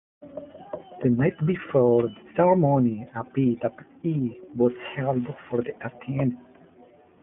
The night before the ceremony, a "pwe" was held for the attendees.